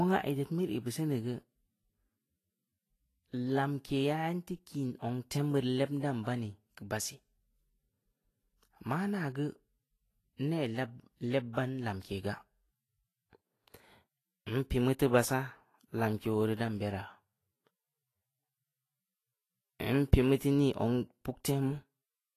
Wong aah ii ded mu rii, ii beu seni geu, lamke ya ntii kiin zong puktem beurii leb ndan ban keu baahsii? Maa aa geu, neh leb-leb baan lamke gaa. npii meu teu baassah lamke oo rii dan berraa, npii teu nii zong puktemu,